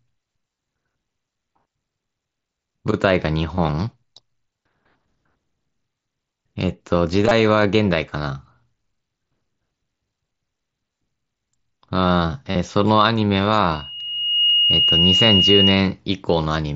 舞台が日本えっと、時代は現代かなあー、えーそのアニメは、えっと、2010年以降のアニ